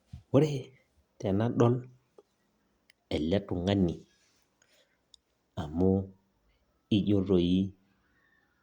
Ore tenadol ele tungani amuu ijio doi